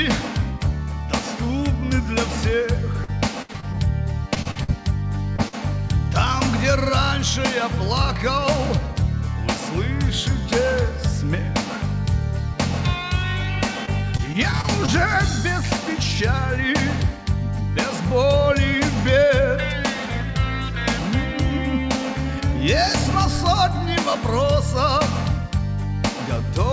встречали без боли и бед. М-м-м. Есть на сотни вопросов готовый